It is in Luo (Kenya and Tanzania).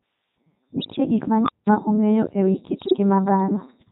Nitie gik mang'eny ma ong'eyo e wi kit ngima dhano.